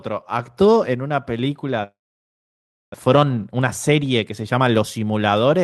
otro. Actuó en una película Cifrón, una serie que se llama Los Simuladores.